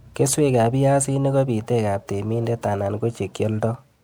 Keswekab biasinik ko bitekab temindet anan kochekioldo